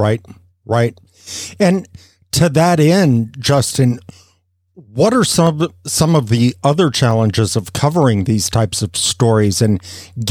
Right, right, and to that end, Justin, what are some some of the other challenges of covering these types of stories and